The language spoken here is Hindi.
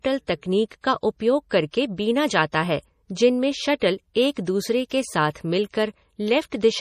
शटल तकनीक' का उपयोग करके बीना जाता है जिनमे शटल एक दूसरे के साथ मिलकर लेफ़्ट दिशा